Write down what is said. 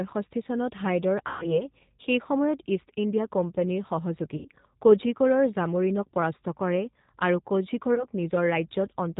ছয়ষষ্ঠি চনত হাইদৰ সেই সময়ত ইষ্ট ইণ্ডিয়া কোম্পানীৰ সহযোগী কোঝিকোড়ৰ জামোৰিনক পৰাস্ত কৰে আৰু কোঝিকোড়ক নিজৰ ৰাজ্যত